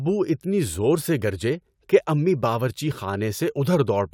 ابّو اتنی زور سے گرجے کہ امی باورچی خانے سے ادھر دوڑ